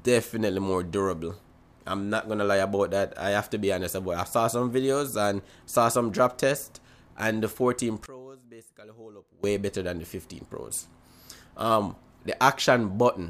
definitely more durable. I'm not gonna lie about that. I have to be honest about it. I saw some videos and saw some drop tests, and the 14 Pros basically hold up way better than the 15 Pros. Um, the action button.